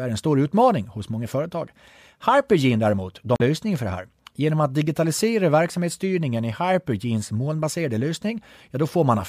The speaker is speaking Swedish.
är det en stor utmaning hos många företag. Hypergene däremot, de lösningen för det här. Genom att digitalisera verksamhetsstyrningen i Hypergenes molnbaserade lösning, ja då får man